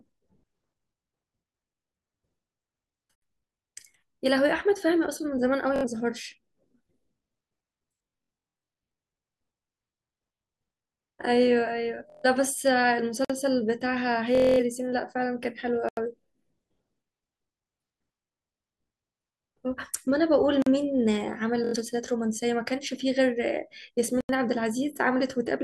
يا لهوي احمد فهمي اصلا من زمان قوي ظهرش ايوه ايوه لا بس آه، المسلسل بتاعها هي ياسين لا فعلا كان حلو قوي ما انا بقول مين عمل مسلسلات رومانسية ما كانش فيه غير ياسمين عبد العزيز عملت وتقابل